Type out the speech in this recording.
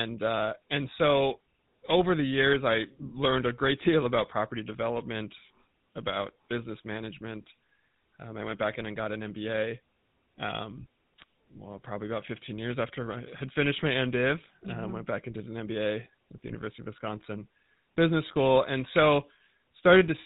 and uh, and so over the years, I learned a great deal about property development, about business management. Um, I went back in and got an MBA. Um, well, probably about 15 years after I had finished my MDiv, uh, mm-hmm. um, went back and did an MBA at the University of Wisconsin Business School. And so started to